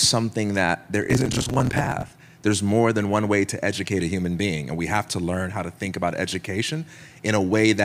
something that there isn't just one path there's more than one way to educate a human being, and we have to learn how to think about education in a way